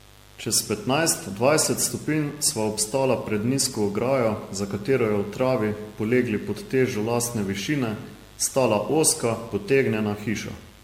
Čez petnajst, dvajset stopinj sva obstala pred nizko ograjo, za katero je v travi, polegli pod težo lastne višine, stala ozka, potegnjena hiša.